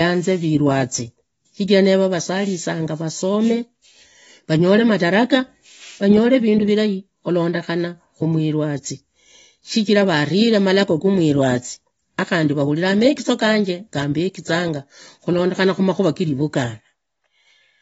vayanze rirwazi, sichira nee vasalizanga vasome, vanyore madararia, vanyole vindu vilai khulondekhana khumwirwazi shichira variree malago gamwirwazi, avahurira megizo ajanje gambaekhizanga khulondekhana navivugana,